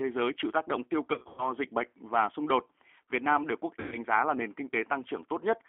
thế giới chịu tác động tiêu cực do dịch bệnh và xung đột, Việt Nam được quốc đánh giá là nền kinh tế tăng trưởng tốt nhất